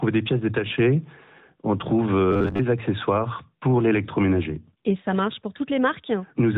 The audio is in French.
trouver des pièces détachées, on trouve euh, des accessoires pour l'électroménager. Et ça marche pour toutes les marques Nous